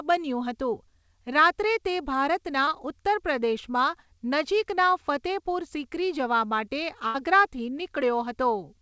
બન્યું હતું, રાત્રે તે ભારતના ઉત્તર પ્રદેશમાં નજીકના ફતેહપુર સિકરી જવા માટે આગરાથી નીકળ્યો હતો.